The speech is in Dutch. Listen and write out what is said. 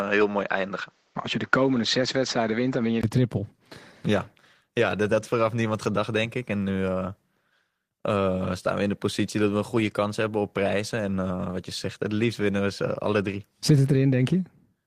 eh, heel mooi eindigen. Maar als je de komende zes wedstrijden wint, dan win je de triple. Ja, ja dat had vooraf niemand gedacht, denk ik. En nu staan we in de positie dat we een goede kans hebben op prijzen. En wat je zegt, het liefst winnen we ze alle drie. Zit het erin, denk je?